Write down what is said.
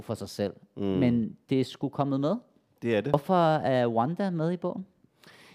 for sig selv. Mm. Men det er sgu kommet med. Det er det. Hvorfor er Wanda med i bogen?